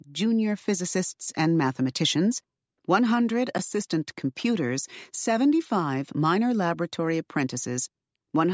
junior physicists and mathematicians, 100 assistant computers, 75 minor laboratory apprentices,